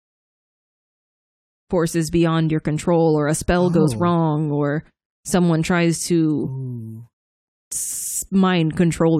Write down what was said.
forces beyond your control or a spell oh. goes wrong or someone tries to Ooh. mind control